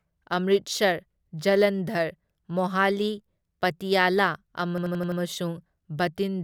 ꯑꯃ꯭ꯔꯤꯠꯁꯔ, ꯖꯂꯟꯙꯔ, ꯃꯣꯍꯥꯂꯤ, ꯄꯇꯤꯌꯥꯂꯥ ꯑꯃꯁꯨꯡ ꯚꯇꯤꯟꯗꯥꯅꯤ꯫